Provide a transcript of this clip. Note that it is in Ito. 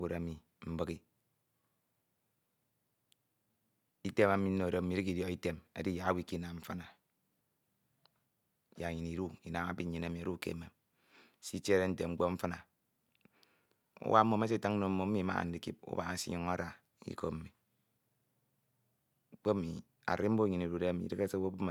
emi mbighi item emi nnode mmo idighe idiọk item edi yak owu ikinam mfina, yak nnyin idu inam ebi nnyin emi odu ke emem sitiede nte mkpo mfina ubak mmo mesitiñ nno mmo mmo imaha ndikip ubak mmo esinyuñ ada iko mmi iko mmi arimbud